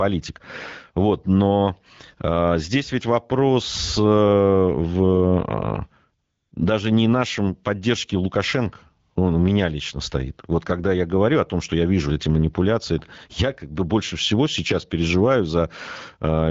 политик. Вот, но э, здесь ведь вопрос э, в э, даже не нашем поддержке Лукашенко он у меня лично стоит. Вот когда я говорю о том, что я вижу эти манипуляции, я как бы больше всего сейчас переживаю за а,